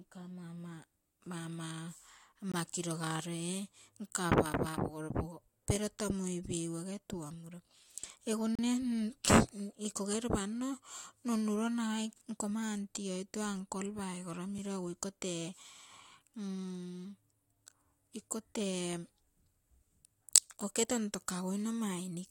nka mama ama kirogaro ee nka papa perotomuigu ege tuomuro egu mne ikoge lopa nno nunnuio nagai nka mma anty oito uncle paigoro miro, egu iko tee, iko tee oke tontokaguino mainika.